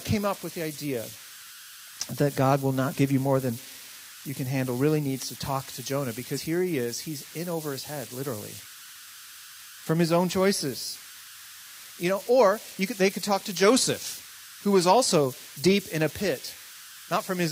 came up with the idea that God will not give you more than you can handle really needs to talk to Jonah because here he is, he's in over his head, literally, from his own choices. You know, or you could, they could talk to Joseph, who was also deep in a pit not from his